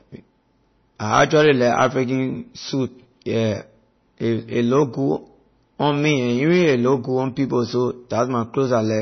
I actually like african suit yeah a a look good on me and even a look good on people so that’s my clothes I like